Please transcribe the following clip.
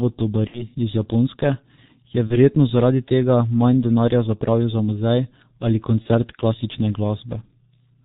Tobari iz Japonske, je verjetno zaradi tega manj denarja zapravil za muzej ali koncert klasične glasbe.